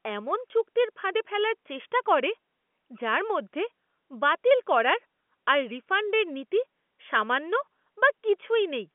এমন চুক্তির ফাঁদে ফেলার চেষ্টা করে যার মধ্যে বাতিল করার আর রিফাণ্ডের নীতি সামান্য বা কিছুই নেই,